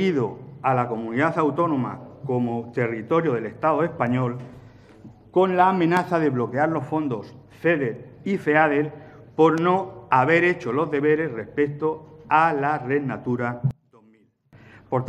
a la comunidad autónoma como territorio del Estado español con la amenaza de bloquear los fondos FEDER y FEADER por no haber hecho los deberes respecto a la Red Natura 2000. Por